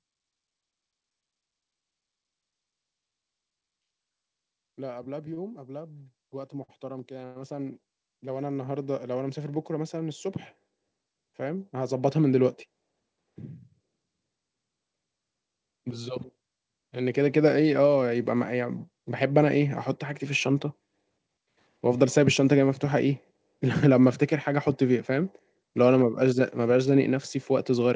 لا قبلها بيوم قبلها بوقت محترم كده يعني مثلا لو انا النهارده لو انا مسافر بكره مثلا الصبح فاهم هظبطها من دلوقتي بالظبط ان كده كده ايه اه يبقى ما يعني بحب انا ايه احط حاجتي في الشنطه وافضل سايب الشنطه كده مفتوحه ايه لما افتكر حاجه احط فيها فاهم لو انا ما بقاش زا... ما بقاش زانق نفسي في وقت صغير